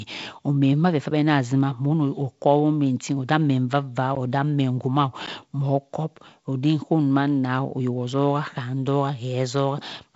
omien mhe abhe ma zima mho zo kwo omien ting odey amien vah vah o odey amien hama o moh kob odey okho uma nah oyoh ozoha kham zoha he zoha zoha